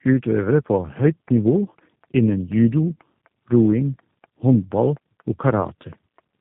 utøvere på høyt nivå innen judo, roing, håndball og karate.